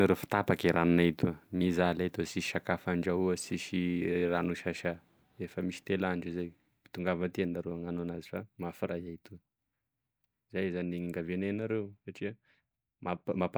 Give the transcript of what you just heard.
enareo fa tapaky e ranonay etoa mizaly ay etoa sisy sakafo andrahoa sisy rano isasa efa misy telp andro izay tongava aty anareo anano azy fa mafy r'hay iahy etoa zay zany gne iangavianay anareo satria map-